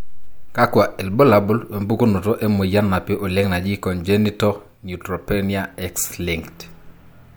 kakwa ilbulabul opukunoto emoyian napii oleng najii congenital neutropenia X linked?